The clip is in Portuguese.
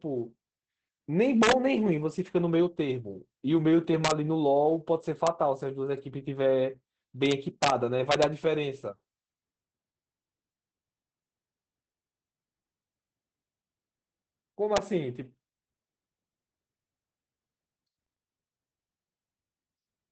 tipo. Nem bom nem ruim, você fica no meio termo. E o meio termo ali no LoL pode ser fatal se as duas equipes estiverem bem equipada né? Vai dar diferença. Como assim? Tipo,